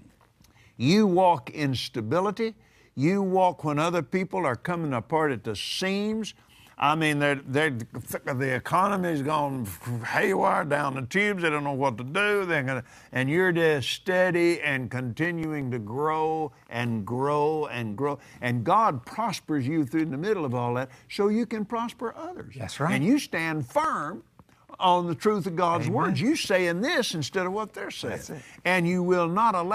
You walk in stability. You walk when other people are coming apart at the seams. I mean, they're, they're, the economy's gone haywire down the tubes. They don't know what to do. They're gonna, and you're just steady and continuing to grow and grow and grow. And God prospers you through the middle of all that so you can prosper others. That's right. And you stand firm on the truth of God's Amen. words. You saying this instead of what they're saying. And you will not allow